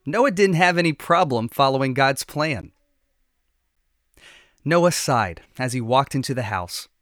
Noah didn't have any problem following God's plan. Noah sighed as he walked into the house.